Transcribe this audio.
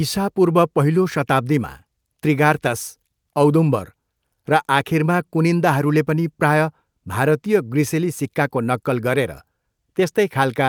इसापूर्व पहिलो शताब्दीमा, त्रिगार्तस, औदुम्बर र आखिरमा कुनिन्दाहरूले पनि प्रायः भारतीय ग्रिसेली सिक्काको नक्कल गरेर त्यस्तै खालका